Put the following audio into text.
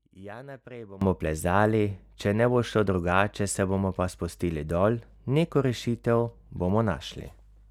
Ja, naprej bomo plezali, če ne bo šlo drugače, se bomo pa spustili dol, neko rešitev bomo našli!